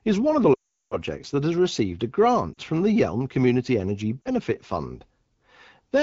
is one of the projects that has received a grant from the Yealm Community Energy Benefit Fund. Their